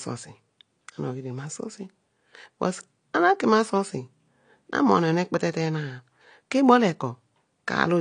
masosi, ana oghi dio masosi bkos ana naki masosa na noghon onuekpete ke enaan ki ibol eko ka aar